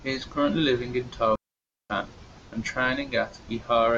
He is currently living in Tokyo, Japan and training at Ihara